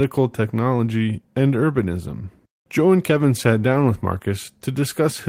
medical technology, and urbanism. Joe and Kevin sat down with Marcus to discuss